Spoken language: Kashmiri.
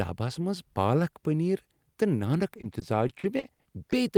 ڈھاباہس منٛز پالک پنیر تہٕ نانک امتزاج چھُ مےٚ بییہِ تہ